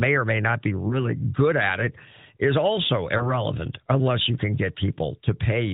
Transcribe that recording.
may or may not be really good at it is also irrelevant unless you can get people to pay